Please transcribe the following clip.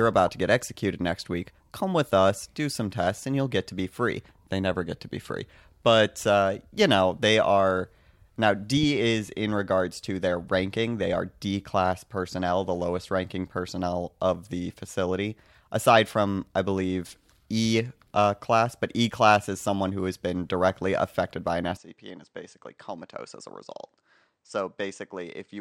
about to get executed next week. Come with us, do some tests, and you'll get to be free. They never get to be free. But, uh, you know, they are now, D is in regards to their ranking. They are D class personnel, the lowest ranking personnel of the facility, aside from, I believe, E uh, class. But E class is someone who has been directly affected by an SCP and is basically comatose as a result. So basically, if you